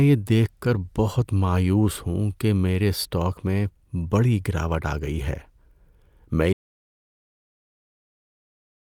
یہ دیکھ کر بہت مایوس ہوں کہ میرے اسٹاک میں بڑی گراوٹ آ گئی ہے۔ میں